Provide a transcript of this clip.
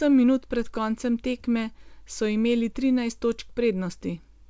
minut pred koncem tekme so imeli trinajst točk prednosti.